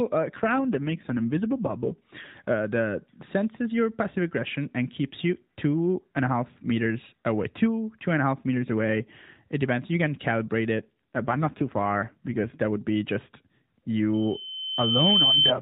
uh, crown that makes an invisible bubble uh, that senses your passive aggression and keeps you two and a half meters away. Two, two and a half meters away. It depends. You can calibrate it, uh, but not too far because that would be just you alone on the